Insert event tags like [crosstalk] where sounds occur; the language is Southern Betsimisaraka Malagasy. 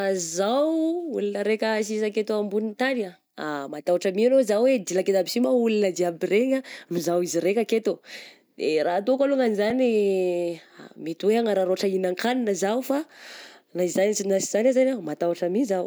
zaho olona raika sisa aketo ambon'ny tagny ah, [hesitation] matahotra my lo zaho eh, dilaky aiza aby sy moa olona jiaby regny no izao izy raika aketo oh, de raha ataoko alongany zagny, ah mety hoe hanararotra hihinan-kanina zao fa na izany na sy izany azany ah matahotra mi zaho.